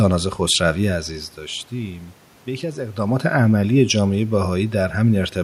ساناز خسروی عزیز داشتیم به یکی از اقدامات عملی جامعه باهایی در همین